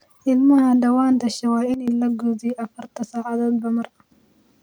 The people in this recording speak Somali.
Ilmaha dhawaan dhashay waa in la quudiyaa afartii saacadoodba mar